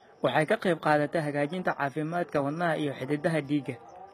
Waxay ka qaybqaadataa hagaajinta caafimaadka wadnaha iyo xididdada dhiigga.